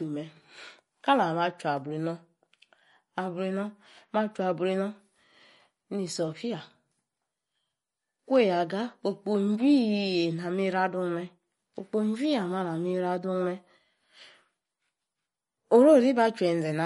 mee. ami ma chu abrunor abrunor ma chu abrunor ni sofiya, kweyaga. okpo juii nami ra dun mme okpo juii ameh alami radun mme, oro-ri ibua chuwenȝe na